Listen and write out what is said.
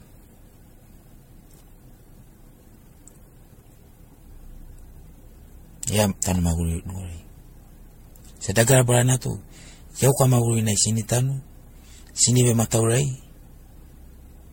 gera tanu maguririai sena dagara barana tu iauka magurinai tana tanu tana vemataurai